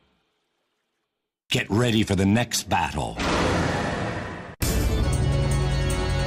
ready for the next battle.